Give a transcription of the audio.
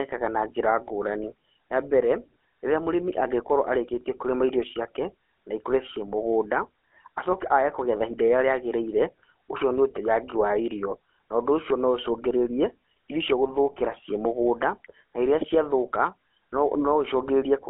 wonekaga na njĩra ngũrani. Wa mbere, rĩrĩa mũrĩmi angĩkorwo arĩkĩtie kũrĩma irio ciake, na ikũre ciĩ mũgũnda, acoke aage kũgetha ihinda rĩrĩa rĩagĩrĩire, ũcio nĩ ũteangi wa irio. Na ũndũ ũcio no ũcũngĩrĩrie, irio icio gũthũkĩra ciĩ mũgũnda. Na rĩrĩa ciathũka, no icũngĩrĩrie